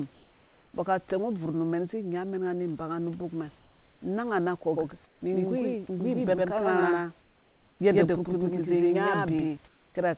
umbɔ aka atsɛng ru ubvurh num umɛn izi inyamɛn unga ni in banga nu ubokmɛn anang ha nakɔ umum igu ibɛn karha rha yede kpurkpi umum ki izi inya abi kirakɛ